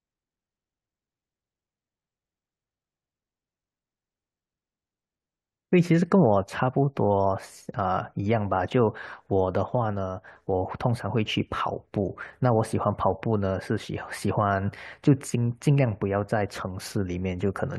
对，其实跟我差不多啊，呃一样吧。就我的话呢，我通常会去跑步。那我喜欢跑步呢，是喜喜欢就尽尽量不要在城市里面，就可能